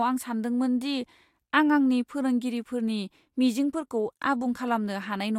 आं सानदोंमोन दि आं आंनि फोरोंगिरिफोरनि मिजिंफोरखौ आबुं खालामनो हानाय